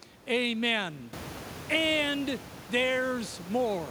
amen. And there's more.